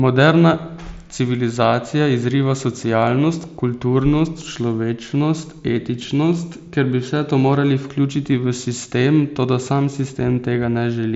Moderna civilizacija izriva socialnost, kulturnost, človečnost, etičnost, ker bi vse to morali vključiti v sistem, toda sam sistem tega ne želi.